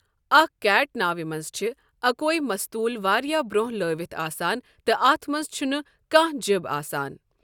اکھ کیٹ ناوِ منٛز چھِ اکوے مستول واریٛاہ برٛونٛہہ لٲوِتھ آسان تہٕ اَتھ منٛز چُھنہٕ کانٛہہ جِب آسان۔